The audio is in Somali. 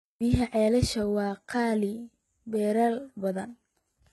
Biyaha ceelasha waa qaali beeralay badan.